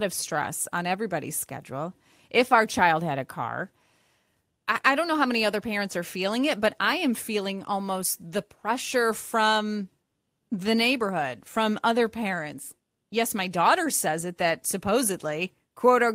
of stress on everybody's schedule if our child had a car. I, don't know how many other parents are feeling it, but I am feeling almost the pressure from the neighborhood, from other parents. Yes, my daughter says it that supposedly, quote